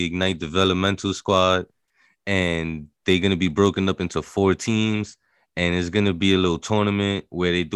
Ignite developmental squad. And they're going to be broken up into four teams. And it's going to be a little tournament where they do